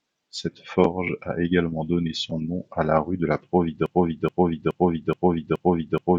Cette forge a également donné son nom à la rue de la Providence,